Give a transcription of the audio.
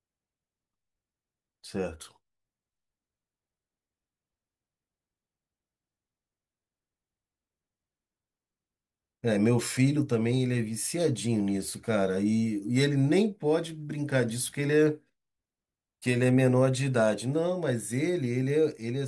certo. É, meu filho também, ele é viciadinho nisso, cara. E, e ele nem pode brincar disso, que ele é que ele é menor de idade. Não, mas ele, ele, é- ele